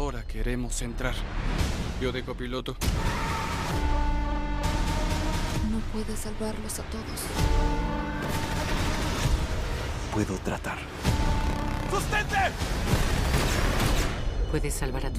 ahora queremos entrar. Yo de copiloto. No puedes salvarlos a todos. Puedo tratar. ¡Sustente! Puedes salvar a